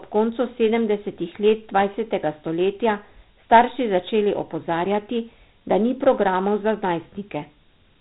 ob koncu sedemdesetih let dvajsetega stoletja starši začeli opozarjati, da ni programov za najstnike.